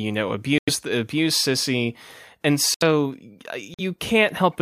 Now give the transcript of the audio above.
you know abused abused sissy, and so uh, you can't help